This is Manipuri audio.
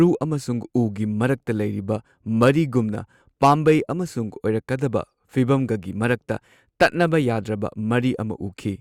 ꯑꯃꯁꯨꯡ ꯎꯒꯤ ꯃꯔꯛꯇ ꯂꯩꯕ ꯃꯔꯤꯒꯨꯝꯅ ꯄꯥꯝꯕꯩ ꯑꯃꯁꯨꯡ ꯑꯣꯏꯔꯛꯀꯗꯕ ꯐꯤꯚꯝꯒꯒꯤ ꯃꯔꯛꯇ ꯇꯠꯅꯕ ꯌꯥꯗ꯭ꯔꯕ ꯃꯔꯤ ꯑꯃ ꯎꯈꯤ꯫